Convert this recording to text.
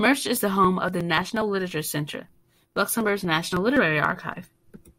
Mersch is the home of the National Literature Centre, Luxembourg's national literary archive.